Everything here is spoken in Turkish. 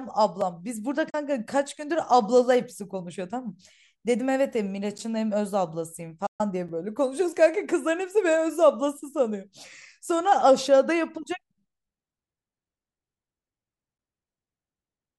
ablam. Biz burada kanka kaç gündür ablalı hepsi konuşuyor tamam mı? Dedim evet hem Miraç'ın hem öz ablasıyım falan diye böyle konuşuyoruz. Kanka kızların hepsi beni öz ablası sanıyor. Sonra aşağıda yapılacak.